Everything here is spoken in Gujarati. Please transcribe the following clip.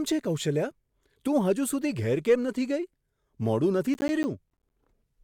છે કૌશલ્યા, તું હજુ સુધી ઘેર કેમ નથી ગઈ? મોડું નથી થઈ રહ્યું?